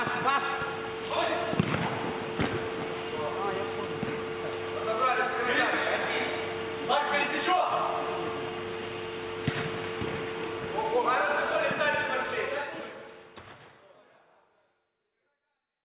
вас. Para,